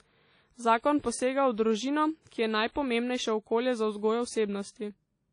Zakon posega v družino, ki je najpomembnejše okolje za vzgojo osebnosti.